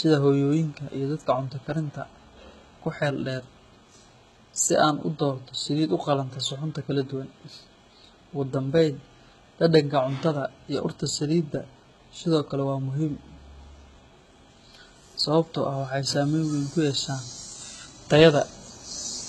sida hooyooyinka iyo dadka cunto karinta ku xeel dheer si aan u doorto saliid u qalanta suxuunta kala duwan. Ugu dambeyn, dhadhanka cuntada iyo urta saliidda sidoo kale waa muhiim, sababtoo ah waxay saameyn weyn ku yeeshaan tayada